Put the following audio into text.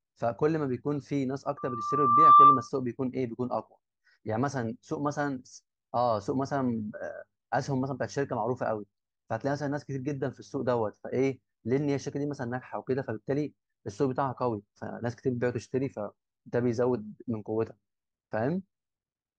فكل ما بيكون في ناس اكتر بتشتري وتبيع كل ما السوق بيكون ايه بيكون اقوى يعني مثلا سوق مثلا اه سوق مثلا آه، اسهم مثلا بتاعت شركه معروفه قوي فهتلاقي مثلا ناس كتير جدا في السوق دوت فايه لان هي الشركه دي مثلا ناجحه وكده فبالتالي السوق بتاعها قوي فناس كتير بتبيع وتشتري فده بيزود من قوتها فاهم